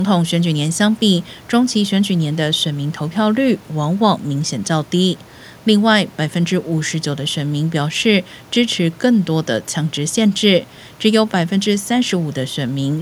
统选举年相比，中期选举年的选民投票率往往明显较低。另外，百分之五十九的选民表示支持更多的枪支限制，只有百分之三十五的选民